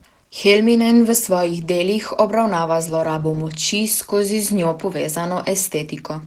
Helminen v svojih delih obravnava zlorabo moči skozi z njo povezano estetiko.